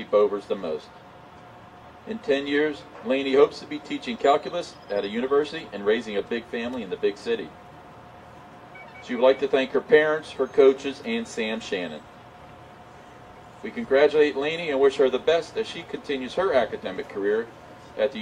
sleepovers the most. In 10 years, Laney hopes to be teaching calculus at a university and raising a big family in the big city. She would like to thank her parents, her coaches, and Sam Shannon. We congratulate Laney and wish her the best as she continues her academic career at the